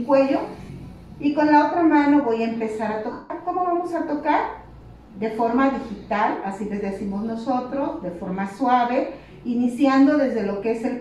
mi cuello, y con la otra mano voy a empezar a tocar. ¿Cómo vamos a tocar? De forma digital, así les decimos nosotros, de forma suave, iniciando desde lo que es el